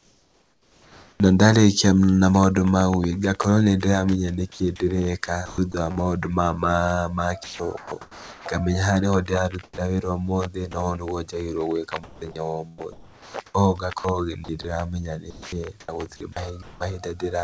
Na, ndarĩkia maũndũ mau-ĩ, ngakorwo nĩndĩramenya nĩkĩĩ ndĩreka thutha wa maũndũ maya maa ma kĩroko, ngamenya haha nĩho ndĩrarutĩra wĩra ũmũthĩ na ũũ nĩguo njagĩrĩirwo nĩ gwĩka mũthenya wa ũmũthĩ, kuoguo ngakorwo nĩndĩramenya nĩkĩĩ na gũtirĩ mahinda ndĩrananga.